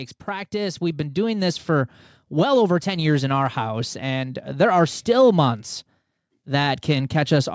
takes practice. We've been doing this for well over 10 years in our house, and there are still months that can catch us